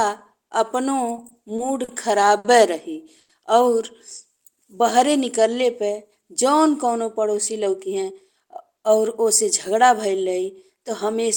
अपन मूड खराब रही और बाहरे निकलरे पे जऊन कउनो पड़ोसी लउकीहे और ओसे झगड़ा भइल रही ते हमेशा